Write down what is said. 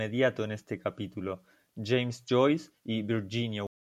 inmediato en este capítulo: James Joyce y Virginia Woolf.